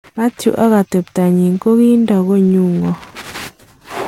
"Mathew ak atebta nyin ko kindo konyun 'ngo